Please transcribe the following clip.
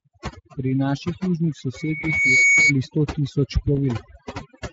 Pri naših južnih sosedih je okoli sto tisoč plovil.